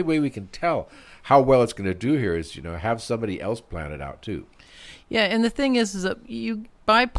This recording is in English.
way we can tell how well it's going to do here is, you know, have somebody else plant it out too. Yeah, and the thing is, is that you buy